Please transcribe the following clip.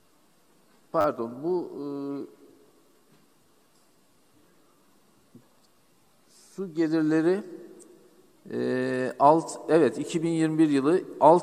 pardon bu e, su gelirleri e, alt evet 2021 yılı 6